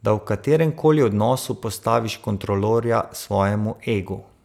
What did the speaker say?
Da v katerem koli odnosu postaviš kontrolorja svojemu egu.